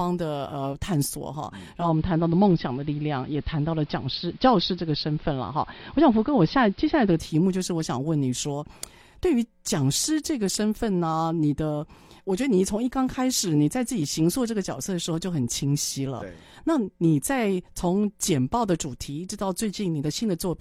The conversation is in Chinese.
方的呃探索哈。然后我们谈到的梦想的力量，也谈到了讲师教师这个身份了哈。我想福哥，我下接下来的题目就是我想问你说。对于讲师这个身份呢，你的，我觉得你从一刚开始你在自己行塑这个角色的时候就很清晰了。对，那你在从简报的主题，一直到最近你的新的作